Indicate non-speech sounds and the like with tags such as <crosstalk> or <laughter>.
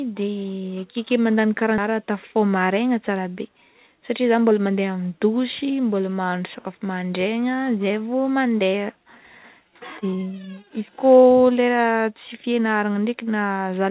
de <hesitation> akeke mandagny quarante ra tafifoha maraina tsara be, satria za mbola mande amy dosy mbola mahandro sakafo mandraigna zay vo mande, izy koa lera tsy fiagnarana ndraiky na <hesitation> za